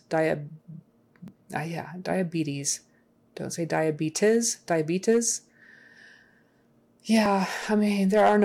Dia, uh, yeah, diabetes. Don't say diabetes. Diabetes. Yeah, I mean, there are